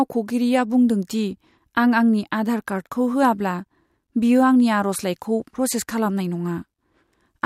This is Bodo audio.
मावख'गिरिआ बुंदों दि आं आंनि आधार कार्डखौ होआब्ला, बियो आंनि आर'जलाइखौ प्रसेस खालामनाय नङा।